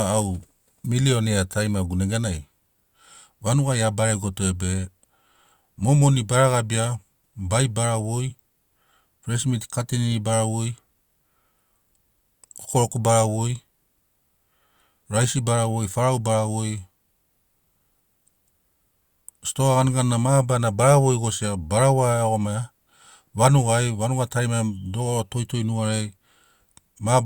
au million tarimagu neganai vanugai a baregoto be mo moni bara gabia bai bara voi fres miti kateniri bara voi kokoroku bara voi raisi bara voi farao bara voi stoa ganigania mabarana bara voi gosia bara wa iagomaia vanugai vanuga tarimari dogoro toitoi mabarana